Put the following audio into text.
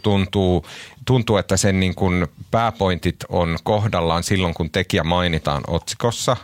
tuntuu tuntuu, että sen niin kuin pääpointit on kohdallaan silloin, kun tekijä mainitaan otsikossa.